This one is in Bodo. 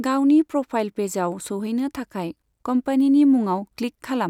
गावनि प्र'फाइल पेजआव सौहैनो थाखाय कम्पनिनि मुङाव क्लिक खालाम।